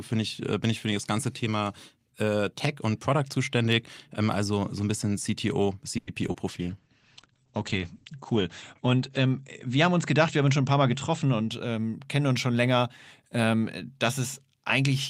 bin ich, äh, bin ich für das ganze Thema äh, Tech und Product zuständig, ähm, also so ein bisschen CTO, CPO-Profil. Okay, cool. Und ähm, wir haben uns gedacht, wir haben uns schon ein paar Mal getroffen und ähm, kennen uns schon länger, ähm, dass es eigentlich